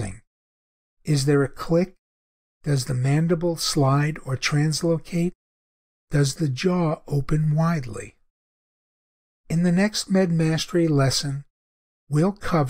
Is there a click? Does the mandible slide or translocate? Does the jaw open widely? In the next Med Mastery lesson, we'll cover